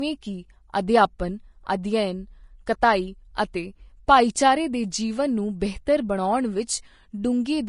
ਕਿ ਅਧਿਆਪਨ, ਅਧਿਐਨ, ਕਤਾਈ ਅਤੇ ਭਾਈਚਾਰੇ ਦੇ ਜੀਵਨ ਨੂੰ ਬਿਹਤਰ ਬਣਾਉਣ ਵਿੱਚ ਡੂੰਘੀ